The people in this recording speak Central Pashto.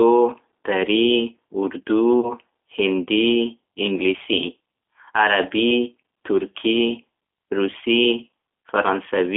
دري، اردو، هندي، انګلیسي. عربي، ترکي، روسي، فرانسوي،